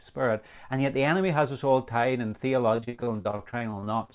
Spirit, and yet the enemy has us all tied in theological and doctrinal knots